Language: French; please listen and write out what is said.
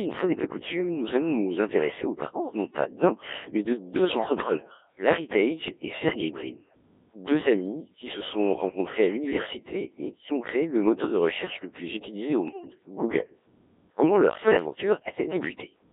une fois n'est pas coutume, nous allons nous intéresser au parcours non pas d'un, mais de deux entrepreneurs, Larry Page et Sergey Brin. Deux amis qui se sont rencontrés à l'université et qui ont créé le moteur de recherche le plus utilisé au monde, Google. Comment leur folle aventure a-t-elle débuté